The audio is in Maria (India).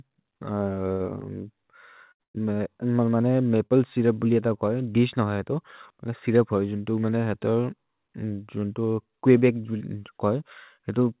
चुर्द् ओर्